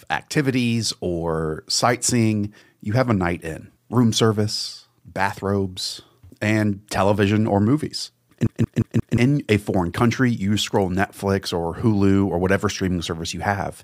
activities or sightseeing? You have a night in, room service, bathrobes, and television or movies. And in a foreign country, you scroll Netflix or Hulu or whatever streaming service you have,